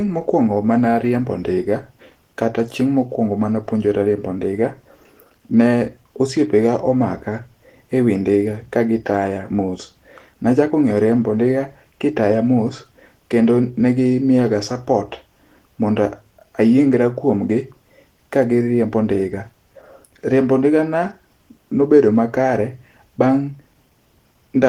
mokwongo manariembo ndiga, kata chieng' mokwongo manapuonjora riembo ndiga, ne osiepega omaka e wi ndiga kagitaya mos. Nachako ng'eyo riembo ndiga kitaya mos kendo ne gimiyaga support mondo ayiengra kuomgi kagiriembo ndiga. Riembo ndigana nobedo makare bang'